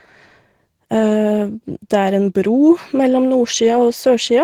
Det er en bro mellom nordsia og sørsia.